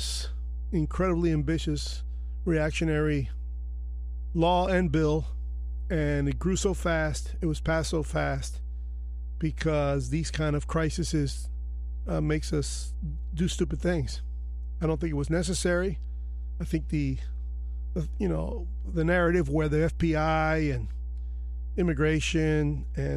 incredibly ambitious, reactionary law and bill. And it grew so fast, it was passed so fast because these kind of crises uh, makes us do stupid things. I don't think it was necessary. I think the you know the narrative where the FBI and immigration and